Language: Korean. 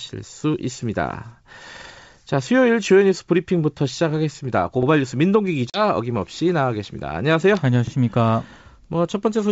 수 있습니다. 자, 수요일 주요 뉴스 브리핑부터 시작하겠습니다. 고발 뉴스 민동기 기자 어김없이 나와 계십니다. 안녕하세요. 안녕하십니까. 뭐 첫 번째